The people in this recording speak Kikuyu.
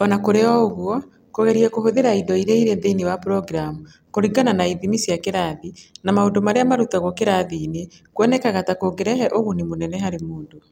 O na kũrĩ ũguo, kũgeria kũhũthĩra indo iria irĩ thĩinĩ wa programu kũringana na ithimi cia kĩrathi na maũndũ marĩa marutagwo kĩrathi-inĩ kuonekaga ta kũrehaga ũguni mũnene harĩ mũndũ.